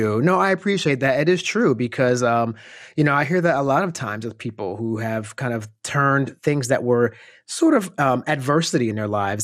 you. No, I appreciate that. It is true because, um, you know, I hear that a lot of times with people who have kind of turned things that were sort of um, adversity in their lives